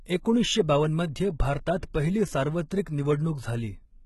एकोणीसशे बावन्न मध्ये भारतात पहिली सार्वत्रिक निवडणूक झाली.